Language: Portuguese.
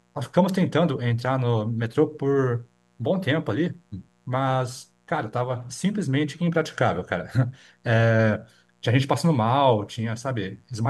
Nós ficamos tentando entrar no metrô por um bom tempo ali, mas, cara, tava simplesmente impraticável, cara. É, tinha gente passando mal, tinha, sabe,